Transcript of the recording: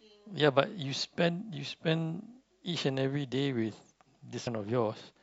ya but you spend you spend each and everyday with this friend of yours